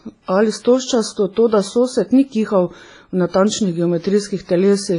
Ali stožčasto, toda sosed ni kihal v natančnih geometrijskih telesih.